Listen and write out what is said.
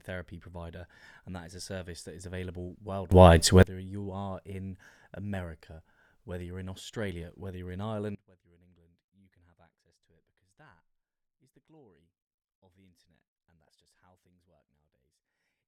therapy provider, and that is a service that is available worldwide. So, whether you are in America, whether you're in Australia, whether you're in Ireland, whether you're in England, you can have access to it because that is the glory of the internet. And that's just how things work nowadays